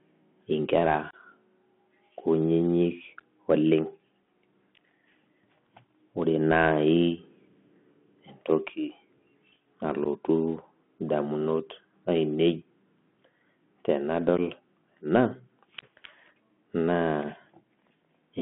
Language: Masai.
inkera kunyinyik oleng. Ore entoki nalotu indamunot ainei tenadol ena, naa